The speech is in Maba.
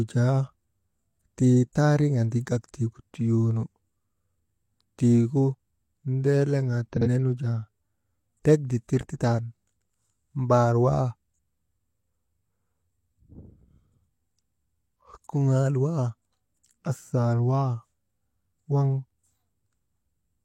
jaa tii taariŋandi gak tiigu tuyoonu, tiigu ndeeleŋaa tenee nu jaa, tek dittir tan mbaar waa, kuŋaal waa, asaal waa waŋ